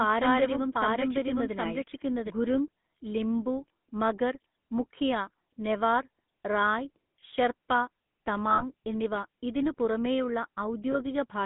സംസ്‌കാരവും പാരമ്പര്യവും സംരക്ഷിക്കുന്നതിനായി ഗുരുങ്, ലിംബു, മഗർ, മുഖിയ, നെവാർ, റായ്, ഷെർപ്പ, തമാങ് എന്നിവ ഇതിനുപുറമെയുള്ള ഔദ്യോഗിക